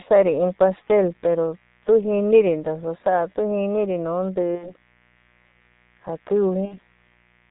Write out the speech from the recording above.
saari in pastel pero tu jiniri ntasa saa, tu jiniri nu ntii ja kiu jin.